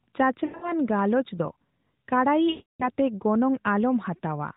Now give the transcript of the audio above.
ᱪᱟᱪᱞᱟᱣᱟᱱ ᱜᱟᱞᱚᱪ ᱫᱚ ᱠᱟᱬᱟᱭᱤᱡᱽ ᱞᱮᱠᱟᱛᱮ ᱜᱚᱱᱚᱝ ᱟᱞᱚᱢ ᱦᱟᱛᱟᱣᱟ ᱾